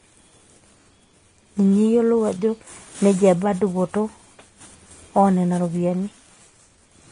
ninye iyolou ajo neja eba dupoto o nena ropiani.